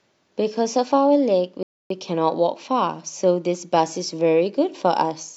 because of our leg we cannot walk far so this bus is very good for us